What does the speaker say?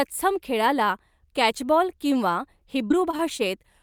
तत्सम खेळाला कॅचबॉल किंवा हिब्रू भाषेत